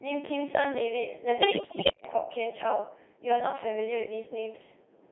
Lim Kim San David Leslie Kee and Kwok Kian Chow you are not familiar with these names